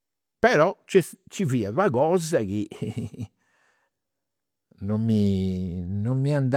però nci fiat una cosa chi non mi non mi